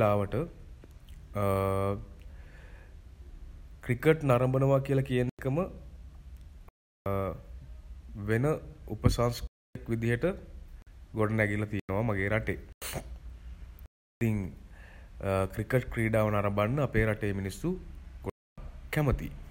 වෙලාවට ක්‍රිකට් නරඹනවා කියලා කියන එකම වෙන උප සංස්කෘතියක් විදිහට ගොඩනැගිලා තියෙනවා මගේ රටේ. ඉතින් ක්‍රිකට් ක්‍රීඩාව නරඹන්න අපේ රටේ මිනිස්සු කැමතියි.